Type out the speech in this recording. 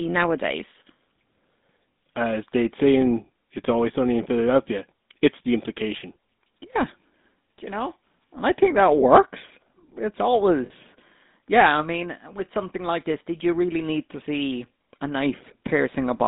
nowadays. As they'd say in It's Always Sunny in Philadelphia, it's the implication. Yeah. Do you know? And I think that works. It's always. Yeah, I mean, with something like this, did you really need to see a knife piercing a